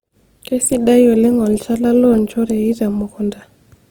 keisidai oleng olchala loonchoorei te mukunta